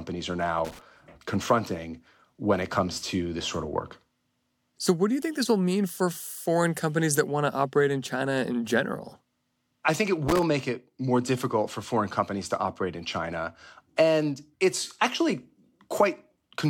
companies are now confronting when it comes to this sort of work. So, what do you think this will mean for foreign companies that want to operate in China in general? I think it will make it more difficult for foreign companies to operate in China. And it's actually quite